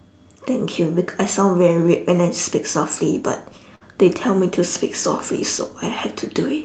thank you beca~ I sound very weird when I speak softly but they tell me to speak softly so I have to do it